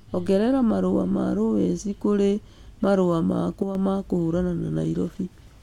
ongerera marũa ma lowes kũrĩ marũa makwa ma kũhũũrana na Nairobi